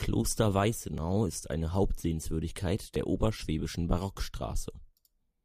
Kloster Weißenau ist eine Hauptsehenswürdigkeit der Oberschwäbischen Barockstraße.